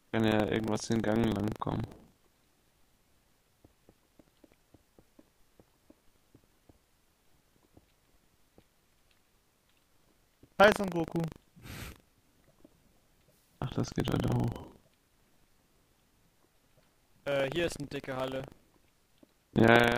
Kann ja irgendwas den Gang lang kommen. Hi Son Goku. Ach, das geht heute hoch. Äh, hier ist eine dicke Halle. Ja,